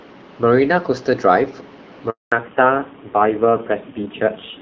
Marina Coastal Drive Maranatha Bible Presby Church